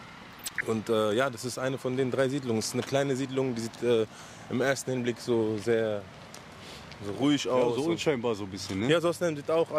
Und äh, ja, das ist eine von den drei Siedlungen. Es ist eine kleine Siedlung, die sieht äh, im ersten Hinblick so sehr so ruhig aus. Ja, so unscheinbar so ein bisschen, ne? Ja, so sieht auch